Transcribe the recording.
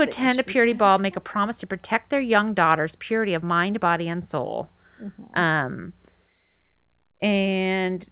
attend a purity ball make a promise to protect their young daughters' purity of mind, body, and soul. Mm-hmm. Um, and